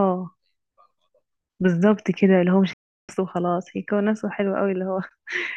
اه بالظبط كده اللي هو مش نفسه وخلاص يكون نفسه حلو قوي اللي هو